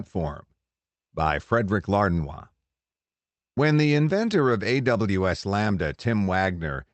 platform by Frederic Lardinois. When the inventor of AWS Lambda, Tim Wagner,